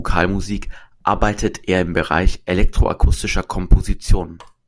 Vokalmusik arbeitet er im Bereich elektroakustischer Komposition.